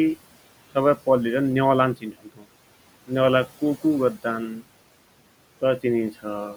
सपहै पैल्ली न्यौलान चिनी सक्दु। न्युला कु कु गद्दान तै चिनिन्छ